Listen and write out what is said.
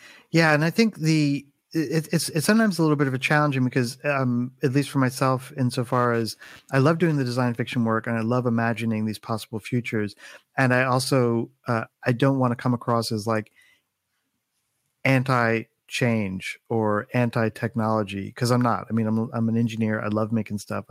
Yeah, and I think the it, it's it's sometimes a little bit of a challenging because um, at least for myself insofar as i love doing the design fiction work and i love imagining these possible futures and i also uh, i don't want to come across as like anti change or anti technology because i'm not i mean I'm, I'm an engineer i love making stuff i